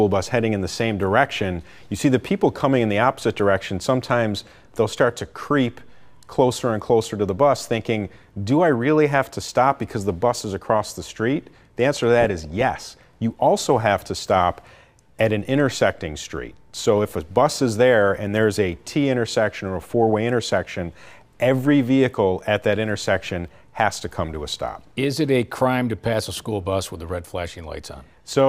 bus heading in the same direction you see the people coming in the opposite direction sometimes they'll start to creep closer and closer to the bus thinking do i really have to stop because the bus is across the street the answer to that is yes you also have to stop at an intersecting street so if a bus is there and there's a t intersection or a four-way intersection every vehicle at that intersection has to come to a stop. Is it a crime to pass a school bus with the red flashing lights on?